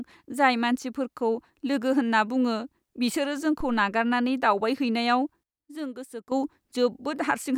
जाय मानसिफोरखौ लोगो होन्ना बुङो बिसोरो जोंखौ नागारनानै दावबायहैनायाव, जों गोसोखौ जोबोद हारसिं